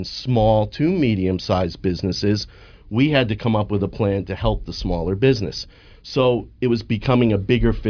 small to medium sized businesses, we had to come up with a plan to help the smaller business. So it was becoming a bigger fish